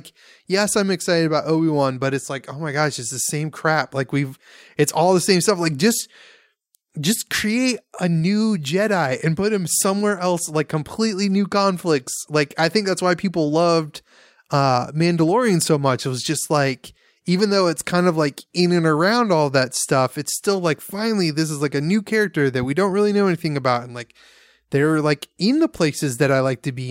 yes, I'm excited about Obi-Wan, but it's like, oh my gosh, it's the same crap. Like we've it's all the same stuff. Like just just create a new Jedi and put him somewhere else, like completely new conflicts. Like I think that's why people loved uh Mandalorian so much. It was just like even though it's kind of like in and around all that stuff, it's still like finally this is like a new character that we don't really know anything about, and like they're like in the places that I like to be